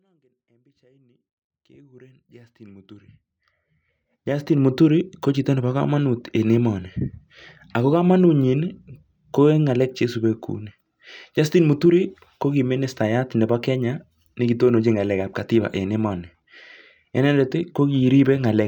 nongen en pichaini ko Justin muturi ako kamunitienyi en emet ko kiteleljin inendet